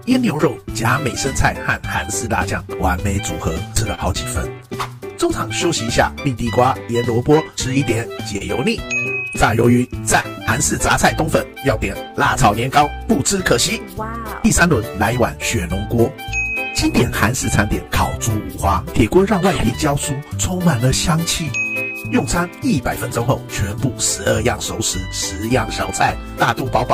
腌牛肉夹美生菜和韩式辣酱，完美组合，吃了好几份。中场休息一下，蜜地瓜、盐萝卜吃一点解油腻，炸鱿鱼蘸韩式杂菜冬粉，要点辣炒年糕，不吃可惜。哇！第三轮来一碗雪龙锅，经典韩式餐点烤猪五花，铁锅让外皮焦酥，充满了香气。用餐一百分钟后，全部十二样熟食，十样小菜，大肚饱